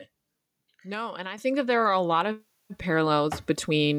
no and i think that there are a lot of parallels between